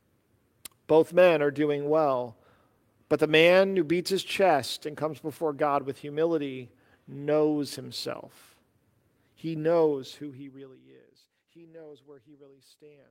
Both men are doing well, but the man who beats his chest and comes before God with humility knows himself. He knows who he really is. He knows where he really stands.